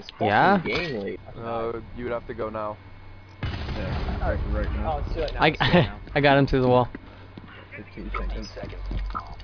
this fucking yeah? game lately. Uh, you would have to go now. Yeah, right, right now. Oh, it's too late now. I, too late now. I got him through the wall. 15 seconds.